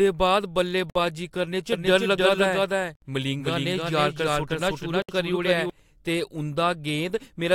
बाद बल्लेबाजी करने च डर लग्गा दा ऐ। मलिंगा ने यॉर्कर सु'ट्टना शुरू करी ओड़ेआ ऐ ते उंʼद गेंद मेरा